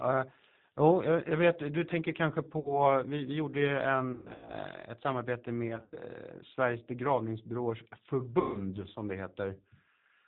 Uh, Jo, jag, vet, du tänker kanske på, vi, vi gjorde en, eh, ett samarbete med eh, Sveriges begravningsbyråers förbund som det heter.